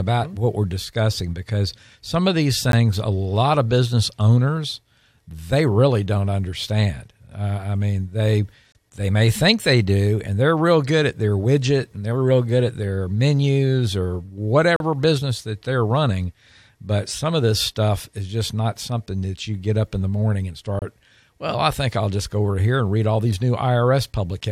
about mm-hmm. what we're discussing, because some of these things, a lot of business owners, they really don't understand. Uh, I mean, they they may think they do, and they're real good at their widget, and they're real good at their menus or whatever business that they're running. But some of this stuff is just not something that you get up in the morning and start well, I think I'll just go over here and read all these new IRS